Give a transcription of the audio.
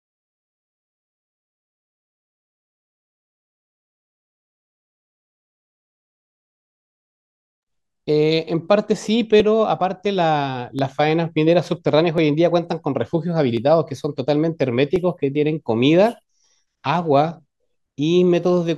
Eh, en parte sí, pero aparte la- las faenas mineras subterráneas hoy en día cuentan con refugios habilitados que son totalmente herméticos, que tienen comida, agua y métodos de